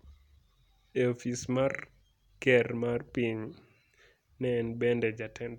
e ofis mar ker mar piny, ne en bende jatend